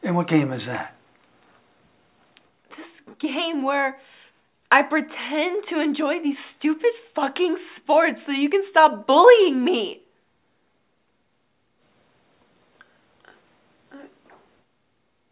And what game is that? this game where I pretend to enjoy these stupid fucking sports so you can stop bullying me. I'm